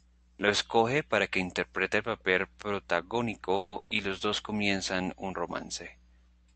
Lo escoge para que interprete el papel protagónico y los dos comienzan un romance.